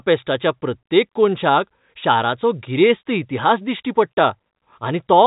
बुडापेस्टाच्या प्रत्येक कोनशाक शाराचो गिरेस्त इतिहास दिश्टी पडटा, आनी तो